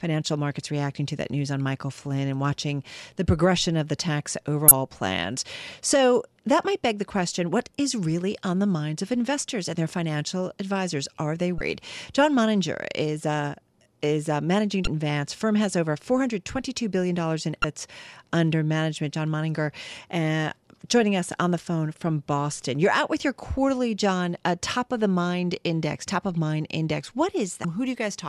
financial markets reacting to that news on Michael Flynn and watching the progression of the tax overhaul plans. So that might beg the question what is really on the minds of investors and their financial advisors? Are they worried? John Moninger is a uh, is a uh, managing Eaton Vance. Firm has over $422 billion in assets under management. John Moninger, uh, joining us on the phone from Boston. You're out with your quarterly, John, A top of the mind index, top of mind index. What is And who do you guys talk